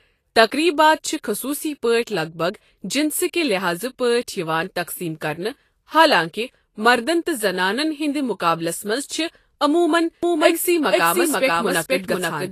تقریٖبات چھِ خصوٗصی پٲٹھۍ لَگ بَگ جنسہٕ کہِ لحاظہٕ پٲٹھۍ یِوان تقسیم کرنہٕ، حالانٛکہ مردَن تہٕ زنانَن ہٕنٛدِ مُقابلَس منٛز چھِ عموٗمَن أکسی مقامَس پٮ۪ٹھ منعقد گژھَان۔